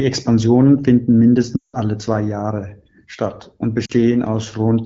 Expansionen finden mindestens alle zwei Jahre statt und bestehen aus rund